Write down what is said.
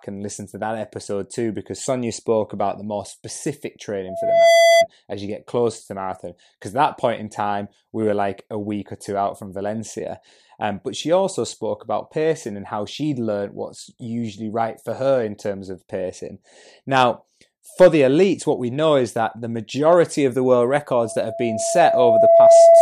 and listen to that episode too, because Sonia spoke about the more specific training for the marathon as you get closer to the marathon. Because that point in time, we were like a week or two out from Valencia. Um, but she also spoke about pacing and how she'd learned what's usually right for her in terms of pacing. Now, for the elites, what we know is that the majority of the world records that have been set over the past,